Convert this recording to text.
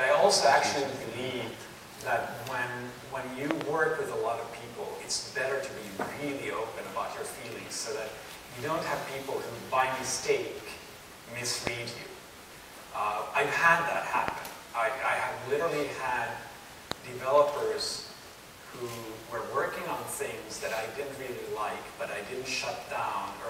I also actually believe that when, when you work with a lot of people, it's better to be really open about your feelings so that you don't have people who, by mistake, misread you. Uh, I've had that happen. I, I have literally had developers who were working on things that I didn't really like, but I didn't shut down